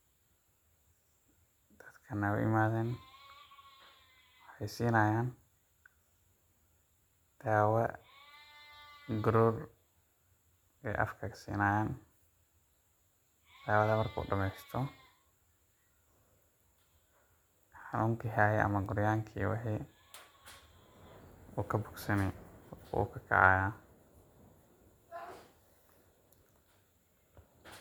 dadkana way u yimaadeen. Waxayna siinayaan daawo. Garoor ayay afka ka siinayaan. Dawada markuu dhammeeyo, xanuunkii hayay wuu ka bogsanayaa, wuu ka kacayaa.